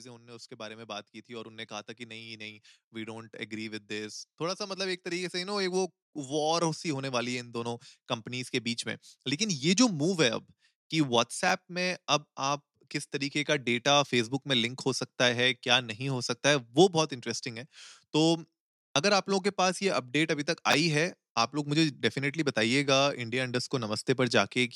चीज़ें उनने उसके बारे में बात की थी और उनने कहा था कि नहीं नहीं we don't agree with this थोड़ा सा मतलब एक तरीके से नो एक वो वॉर सी होने वाली है इन दोनों कंपनीज के बीच में लेकिन ये जो मूव है अब कि व्हाट्सएप में अब आप किस तरीके का डेटा फेसबुक में लिंक हो सकता है क्या नहीं हो सकता है वो बहुत इंटरेस्टिंग है तो अगर आप लोगों के पास ये अपडेट अभी तक आई है आप लोग मुझे डेफिनेटली बताइएगा इंडिया इंडस्ट को नमस्ते पर जाके